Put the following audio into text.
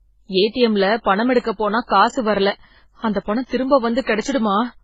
ஏடிஎம்ல பணம் எடுக்க போனா காசு வரல, அந்த பணம் திரும்ப வந்து கிடைச்சிடுமா?